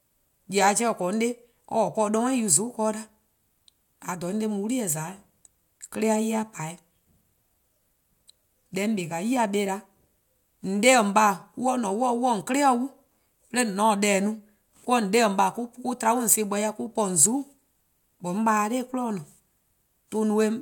Nyor-kpalu :or :korn-a 'on 'de or 'da or-' po 'zorn-yu :zuku'-' ka or 'da :da 'on 'de-a mu 'wli-eh :za-eh, 'kle-a 'ye-a pa-a. Deh 'on 'kpa :ao' 'yi beh 'da, :on 'de-: :on :baa'-: :mor on :ne 'o :on 'klei' dee, :yee' :mor :on :taa deh no :yee' :on 'de-: :on :baa' mo-: :an tba :on son+ gbor-dih dee :an po :on :zuku'-', jorwor: 'on :baa' se 'nor 'kwineh'bo :ne